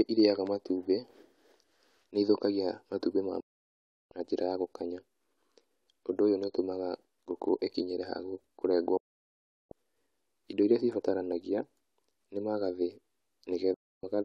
irĩaga matumbĩ, nĩ ithũkagia matumbĩ ma na njĩra ya gũkanya. Ũndũ ũyũ nĩ ũtũmaga ngũkũ ĩkinyĩre ha kũrengwo Indo iria cibataragia nĩ magathĩ nĩgetha, magathĩ